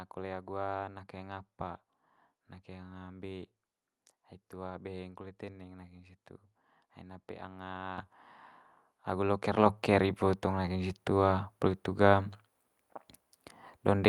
kole agu nakeng apa nakeng mbe hitu beheng kole teneng nakeng situ, ai na peang agu loke'r loke'r iwo tong nakeng situ poli itu ga donde